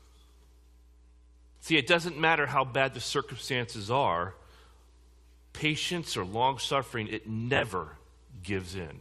See, it doesn't matter how bad the circumstances are, patience or long suffering, it never gives in.